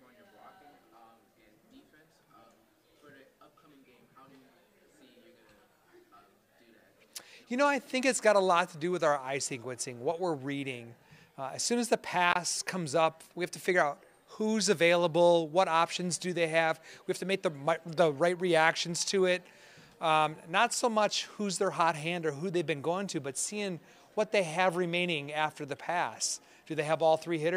You know, I think it's got a lot to do with our eye sequencing, what we're reading. Uh, as soon as the pass comes up, we have to figure out who's available, what options do they have. We have to make the, the right reactions to it. Um, not so much who's their hot hand or who they've been going to, but seeing what they have remaining after the pass. Do they have all three hitters,